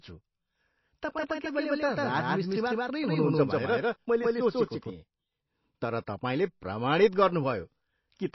छु। तपाईँ त केवल एउटा राजमिस्त्री मात्रै हुनुहुन्छ भनेर मैले सोचेको थिएँ तर तपाईँले प्रमाणित गर्नुभयो कि